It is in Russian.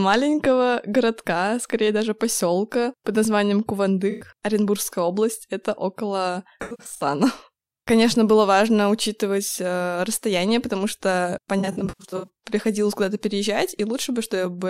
маленького городка, скорее даже поселка под названием Кувандык. Оренбургская область — это около Казахстана. Конечно, было важно учитывать э, расстояние, потому что понятно было, что приходилось куда-то переезжать, и лучше бы, чтобы